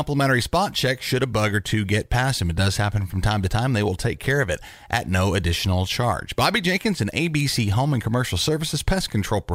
complimentary spot checks should a bug or two get past him. It does happen from time to time. They will take care of it at no additional charge. Bobby Jenkins and ABC Home and Commercial Services Pest Control